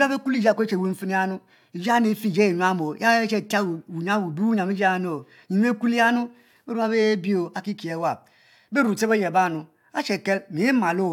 ekuale bukule lili ayi be che be wefenu yanu iji aya efe iji ayi nyuamo ya he be che tia bibe wuyian yanu be rue wa biebie akiki wa berue te beye banu ache kel mi malo